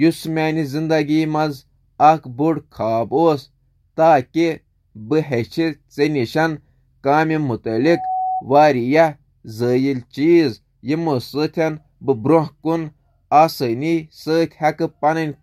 تۄہہِ سۭتۍ کٲم کرُن اوس